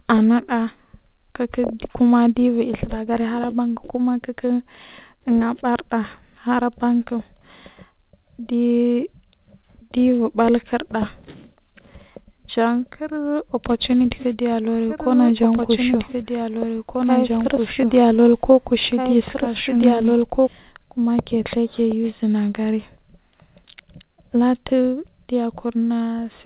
anada kuku duyu iviri yu thur duri abanku kuma ungu abarda hara banku duyu vuri barkurda jankur opportunity diyu ulari konajan kushu kal kul suku diyu ulari ko najagu kushu diyu suka shunmal kuma kiyu ki using agari latu diyu akuna